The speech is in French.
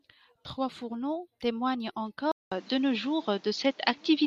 Trois fourneaux témoignent encore de nos jours de cette activité.